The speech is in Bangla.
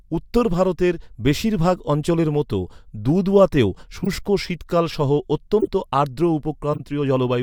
উত্তর ভারতের বেশিরভাগ অঞ্চলের মতো দুধওয়াতেও শুষ্ক শীতকাল সহ অত্যন্ত আর্দ্র উপক্রান্তীয় জলবায়ু